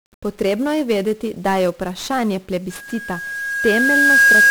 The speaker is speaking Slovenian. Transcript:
Potrebno je vedeti, da je vprašanje plebiscita temeljno